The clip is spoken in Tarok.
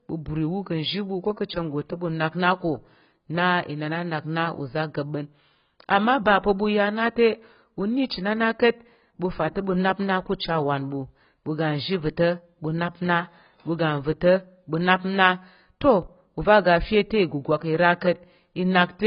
ɓu bur iwu ka̱ nshi ɓu ko ka̱ chen nggo te ɓu nak ko na i a nak na uza̱ ga ɓa ama ɓa pa̱ ɓu ya na te unəm ichən ana ka̱t ɓu fa ta ɓu nnap na ka̱ chen wa ɓu ɓu ga nzhi va̱to ɓu nnap na ɓu ga nva̱ta̱ ɓu nap na to uva̱ a fe te ìgugwak ira ka̱t i nak te